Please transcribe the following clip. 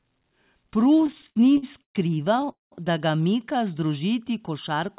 Prus ni skrival, da ga mika združiti košarko in študij.